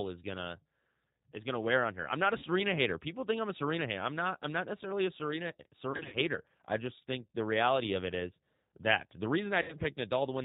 is going to is going to wear on her. I'm not a Serena hater. People think I'm a Serena hater. I'm not I'm not necessarily a Serena Serena hater. I just think the reality of it is that. The reason I pick Nadal to win